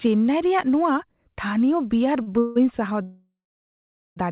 ᱪᱮᱱᱱᱟᱭ ᱨᱮᱭᱟᱜ ᱱᱚᱶᱟ ᱛᱷᱟᱹᱱᱤᱭᱚ ᱵᱤᱭᱟᱨ ᱵᱟᱹᱧ ᱥᱟᱦᱟᱣ